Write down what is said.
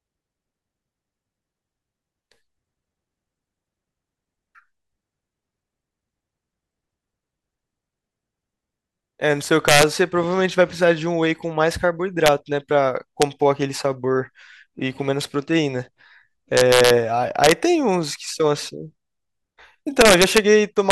É, no seu caso, você provavelmente vai precisar de um whey com mais carboidrato, né, para compor aquele sabor e com menos proteína. É, a- aí tem uns que são assim. Então, eu já cheguei a tomar